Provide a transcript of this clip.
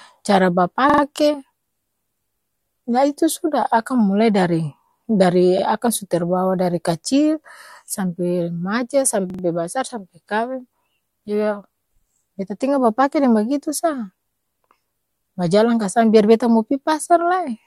cara bapake, la itu suda, akang mulai dari, dari akang su terbawa dari kacil, sampe remaja, sampe basar, sampe kaweng, beta tinggal bapake deng bagitu sa bajalang kasa biar beta mo pi pasar lai